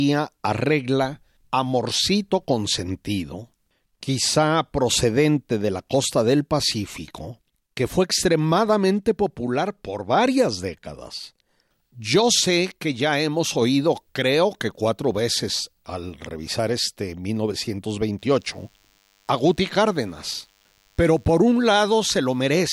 arregla amorcito consentido, quizá procedente de la costa del Pacífico, que fue extremadamente popular por varias décadas. Yo sé que ya hemos oído, creo que cuatro veces al revisar este 1928, a Guti Cárdenas, pero por un lado se lo merece